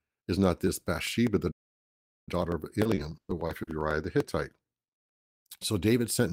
Is not this Bathsheba, the daughter of Eliam, the wife of Uriah the Hittite? So David sent